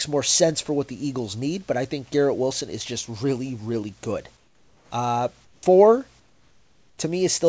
more sense for what the Eagles need, but I think Garrett Wilson is just really, really good. Uh, four to me is still